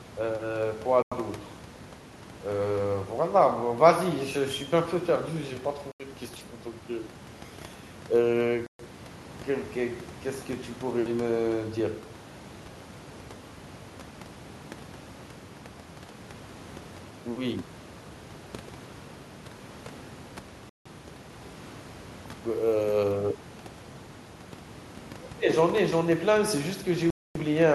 Euh, quoi d'autre? Euh, voilà, bon, vas-y, je, je suis un peu perdu, j'ai pas trouvé de question. Donc, euh, euh, qu'est-ce que tu pourrais me dire? Oui, euh, j'en ai, j'en ai plein, c'est juste que j'ai oublié un